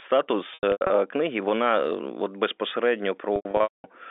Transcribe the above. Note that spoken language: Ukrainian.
статус е, е, книги. Вона от безпосередньо про увагу